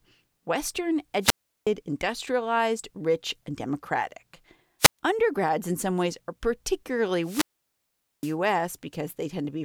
Western, Educated, Industrialized, Rich, and Democratic. Undergrads, in some ways, are particularly US, because they tend to be